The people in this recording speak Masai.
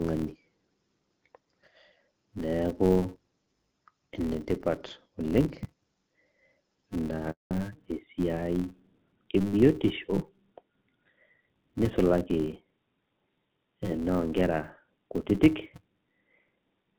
loltungani , neeku enetipat oleng naa esiai ebiotisho nisulaki enoonkera kutitik